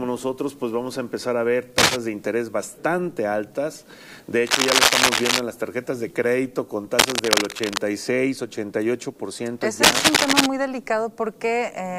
nosotros, pues vamos a empezar a ver tasas de interés bastante altas. De hecho, ya lo estamos viendo en las tarjetas de crédito con tasas del 86, 88%. Ese es un tema muy delicado porque, eh,